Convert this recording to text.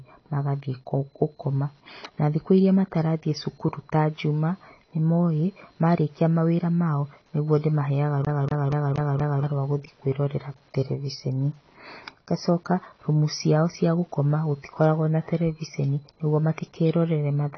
magathiĩ gũkoma. Na thikũ iria matarathiĩ cukuru ta njuma nĩmowĩ marĩkia mawĩra ma o nĩguo ndĩmaheyaga wa gũthiĩ kwĩrorera terebeceni. Ngacoka rumu ciao cia gũkoma gũtikoragwo terebiceni nĩguo matikerorere mathaa